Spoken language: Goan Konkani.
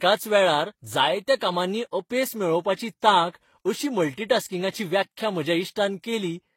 एकाच वेळार जायत्या कामांनी अपेस मेळोवपाची तांक अशी मल्टी टास्किंगाची व्याख्या म्हज्या इश्टान केली